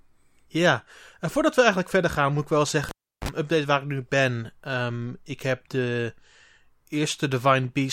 Ja, en voordat we eigenlijk verder gaan, moet ik wel zeggen, update waar ik nu ben. Ehm, ik heb de eerste Divine Beast